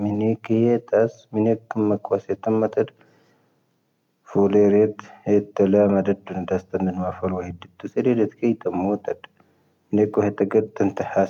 ⵏⵉⴽⵓ ⵀⴻⵜⴰⴳⵉⵜⵜⴻⵏ ⵜⴰⵀⴰⵙ